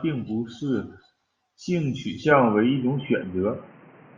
并不视性取向为一种选择。